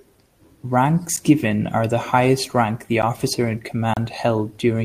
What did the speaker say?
Ranks given are the highest rank the officer in command held during